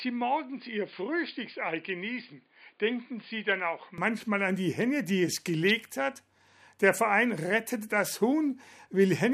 Sie morgens Ihr Frühstücksei genießen, denken Sie dann auch manchmal an die Henne, die es gelegt hat? Der Verein Rettet das Huhn will Hennen